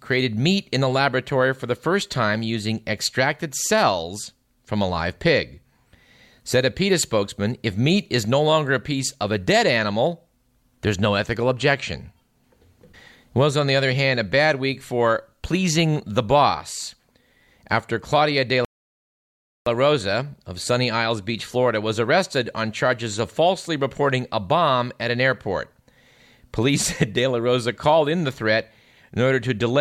created meat in the laboratory for the first time using extracted cells from a live pig. Said a PETA spokesman if meat is no longer a piece of a dead animal, there's no ethical objection. It was, on the other hand, a bad week for pleasing the boss after Claudia De La Rosa of Sunny Isles Beach, Florida, was arrested on charges of falsely reporting a bomb at an airport. Police said De La Rosa called in the threat in order to delay